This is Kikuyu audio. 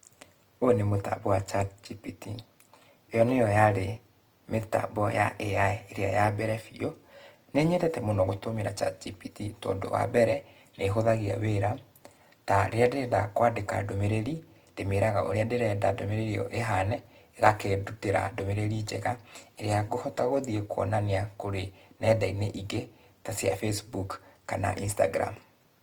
Ũyũ nĩ mũtambo wa ChatGPT. Yo nĩyo yarĩ mĩtambo ya AI ĩrĩa ya mbere biũ. Nĩ nyendete mũno gũtũmĩra ChapGPT tondũ, wa mbere, nĩhũthagia wĩra, ta rĩrĩa ndĩrenda kwandĩka ndũmĩrĩri, ndĩmĩraga ũrĩa ndĩrenda ndũmĩrĩri ĩyo ĩhane, ĩgakĩndutĩra ndũmĩrĩri njega, ĩrĩa ngũhota gũthiĩ kuonania kũrĩ nenda-inĩ ingĩ, ta cia Facebook kana Instagram.